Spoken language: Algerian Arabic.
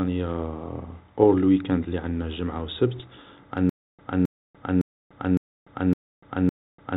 الوطنية اور الويكاند اللي عندنا الجمعة و السبت ، عندنا اندلاع